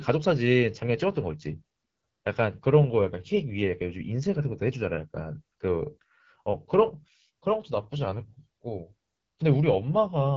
가족 사진 작년에 찍었던 거 있지? 약간 그런 거 약간 케이크 위에 약간 요즘 인쇄 같은 것도 해주잖아 약간 그 어 그런 그런 것도 나쁘지 않을 것 같고 근데 우리 엄마가